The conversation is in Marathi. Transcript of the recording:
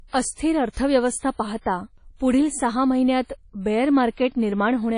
अस्थिर अर्थव्यवस्था पाहता पुढील सहा महिन्यांत बेअर मार्केट निर्माण